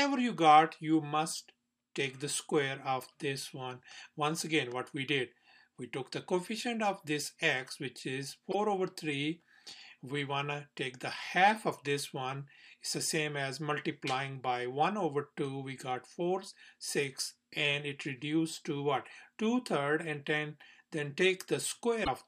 you got, you must take the square of this one. Once again, what we did, we took the coefficient of this x, which is 4 over 3, we want to take the half of this one. It's the same as multiplying by 1 over 2. We got 4, 6, and it reduced to what? 2 third and 10. Then take the square of